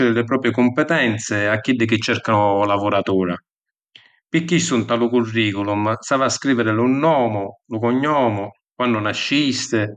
li propii cumpetenzi a chiddi chi cercanu lavuratura. Pi chistu nta lu curriculum s’havi a scriviri lu nnomu, lu cugnomu, quannu nascisti,